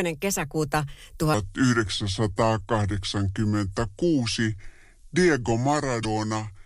kesäkuuta 1986 Diego Maradona